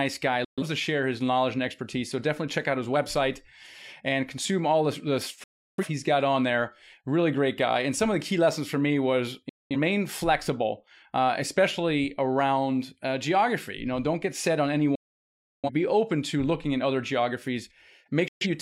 nice guy. Loves to share his knowledge and expertise. So definitely check out his website and consume all this, this free he's got on there. Really great guy. And some of the key lessons for me was, remain flexible, uh, especially around uh, geography. You know, don't get set on any one Be open to looking in other geographies make you